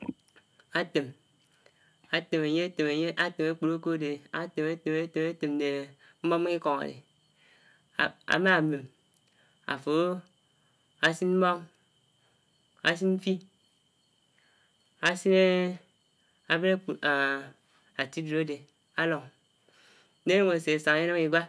àtém, átém ényé átém ényé, átém ekpórókó ádé, átém átém átém né mmóng mmóng ikóng ádé ámà mém áfó ásin mmóng, ásin mfi, ásin àbén áti dót àdé àlóng n`ényong énám iwá